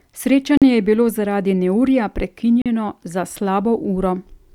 Srečanje je bilo zaradi neurja prekinjeno za slabo uro.